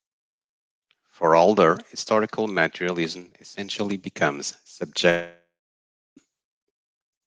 For Adler, Historical Materialism essentially becomes subjective